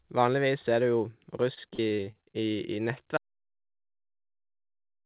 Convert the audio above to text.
Vanligvis så er det jo rusk i i i nettverket